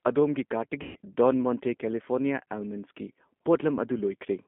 ꯑꯗꯣꯝꯒꯤ ꯀꯥꯔꯠꯇꯒꯤ Don Monte California ꯑꯜꯃꯟꯁꯀꯤ ꯄꯣꯠꯂꯝ ꯑꯗꯨ ꯂꯣꯏꯈ꯭ꯔꯦ꯫